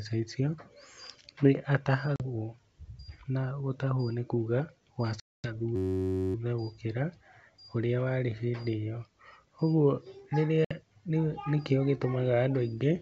icio nĩ atahagwo, na gũtahwo nĩ kuga wacoka thutha gũkĩra ũrĩa warĩ hĩndĩ ĩyo, ũgũo rĩrĩa ,nĩkio gĩtũmaga andũ aingĩ